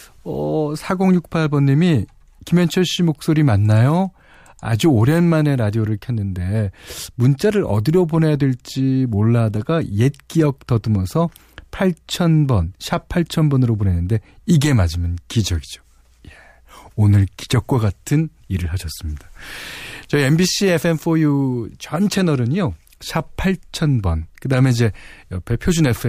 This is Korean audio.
어, 4068번님이 김현철 씨 목소리 맞나요? 아주 오랜만에 라디오를 켰는데 문자를 어디로 보내야 될지 몰라 하다가 옛 기억 더듬어서 8000번, 샵 8000번으로 보내는데 이게 맞으면 기적이죠. 예. 오늘 기적과 같은 일을 하셨습니다. 저희 MBC FM4U 전 채널은요. 샵 8000번. 그다음에 이제 옆에 표준